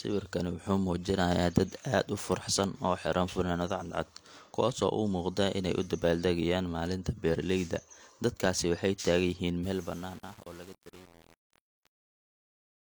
Sawirkani wuxuu muujinayaa dad aad u faraxsan oo xiran funaanado cadcad, kuwaasoo u muuqda inay u dabaal-degayaan Maalinta Beeraleyda. Dadkaasi waxay taagan yihiin meel bannaan oo laga dareemayo munaasabad. Waxaa la